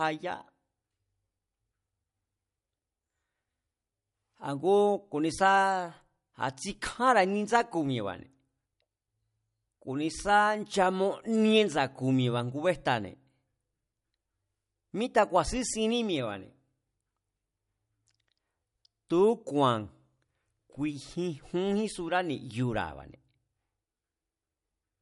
faya, a̱ngú ku̱nisa tsikjanra̱ kjindi ndsáku̱ mi̱e̱ba̱ne̱, ku̱nisa nchamoníe ndsa̱ku̱ mi̱e̱ba̱ ngubéjtane̱, mita ku̱a̱sín sinní mi̱e̱ba̱, tu̱úku̱a̱n ku̱i̱jinjunjín surá ni̱yura̱ba̱ne̱